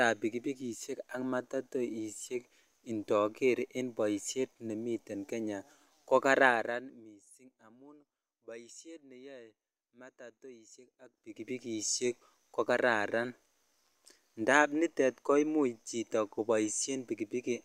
pikipikishek ak matatoishek indoker en boishet nemiten Kenya ko kararan mising amun boishet neyoe matatoishek ak pikipikishek ko kararan ndab nitet koimuch koboishen chito pikipiki